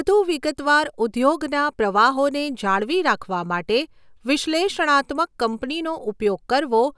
વધુ વિગતવાર ઉદ્યોગના પ્રવાહોને જાળવી રાખવા માટે વિશ્લેષણાત્મક કંપનીનો ઉપયોગ કરવો